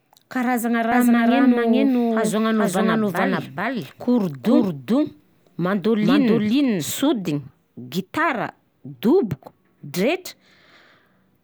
Karazagna raha magneno azo agnanaovagna bal: korodo, mandoline, sodigny, gitara, doboko, dretra,